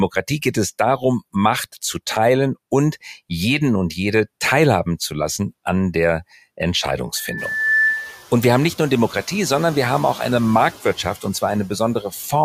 Demokratie geht es darum, Macht zu teilen und jeden und jede teilhaben zu lassen an der Entscheidungsfindung. Und wir haben nicht nur Demokratie, sondern wir haben auch eine Marktwirtschaft, und zwar eine besondere Form